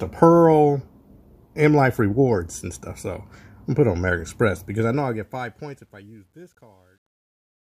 the Pearl, M Life rewards and stuff. So I'm gonna put on American Express because I know I get five points if I use this card